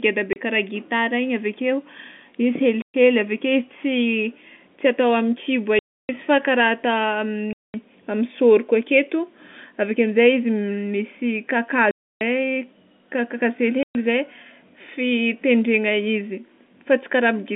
ngeda be kara gitara igny, avekeo izy helihely aveke izy tsy tsy atao amy kibo izy fa kara atao amy sôroko aketo aveke amizay izy misy kakazo zay kakakakazo helibhely zay fitendrena izy fa tsy kara amy